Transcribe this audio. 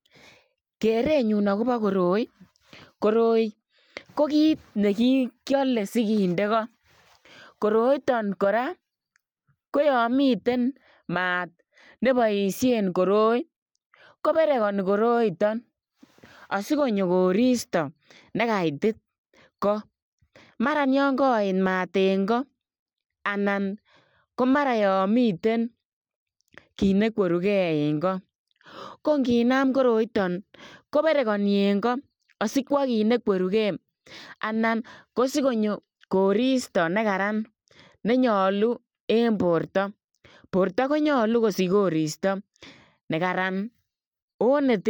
Kereet nyuun agobo koroi ii koroi ko kiit ne kiyale sigindei koo koroitaan kora ko yaan miteen maat nebaisheen koroi ko beraghani koroitaan asikonyoo koristo nekatoi Koo mara ko kayeet maat en Koo anan ko mara yaan miten kiit ne kwerugei en Koo ko nginam koroitaan ko beraghanii en Koo asikwaa koit ne kwerugei anan kosikonyo koristoi né karararn ne nyaluu en borto borto ko nyaluu kosiich koristoi né karararn oo ne